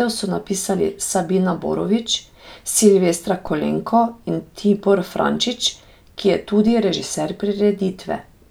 so napisali Sabina Borovič, Silvestra Kolenko in Tibor Frančič, ki je tudi režiser prireditve.